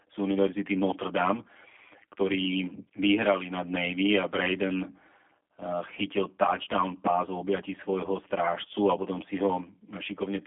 z Univerzity Notre Dame, ktorí vyhrali nad Navy a Braden chytil touchdown pás v objati svojho strážcu a potom si ho šikovne